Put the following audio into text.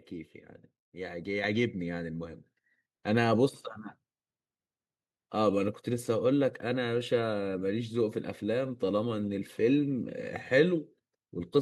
كيفي يعني يعج- يعجبني يعني المهم انا بص اه بقى انا كنت لسه هقول لك انا يا باشا ماليش ذوق في الافلام طالما ان الفيلم آه، حلو والقصه